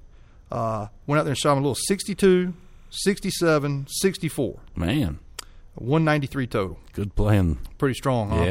Uh, went out there and shot him a little 62, 67, 64. Man. 193 total. Good playing. Pretty strong, huh?